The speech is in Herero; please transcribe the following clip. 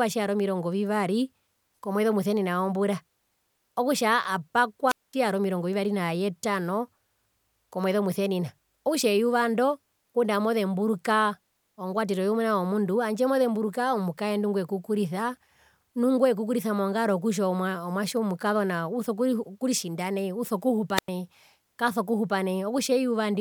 tjiyari omirongo vivari komweze omusenina wombura okutja apakwa tjiyari omirongo vivari nayetano komweze omusenina okutja eyuva ndo ngunda amozemburuka ongwatero yomuna womundu handje mozemburuka omukaendu ngwekukurisa nu ngwekukurisa mongaro yokutja omwatje omukazona uso kuritjinda nai uso kuhupa nai kaso kuhupa nai okutja eyuva